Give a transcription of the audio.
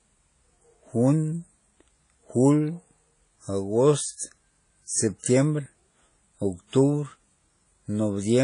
jun jul agost septiem octubr noviem